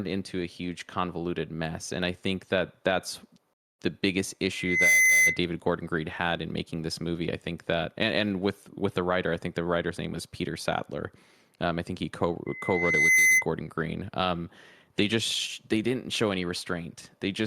into a huge convoluted mess and i think that that's the biggest issue that uh, David Gordon Green had in making this movie. I think that, and, and, with with the writer, I think the writer's name was Peter Sattler. Um, I think he co co wrote it with David Gordon Green. Um, they just sh- they didn't show any restraint. They just